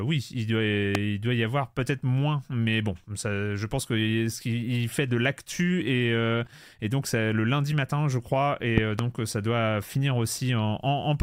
Oui, il doit, y avoir peut-être moins, mais bon, ça, je pense que qu'il fait de l'actu euh, et, donc c'est le lundi matin, je crois, et donc ça doit finir aussi en,